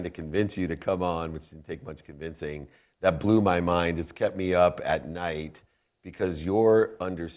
to convince you to come on, which didn't take much convincing. That blew my mind. It's kept me up at night because your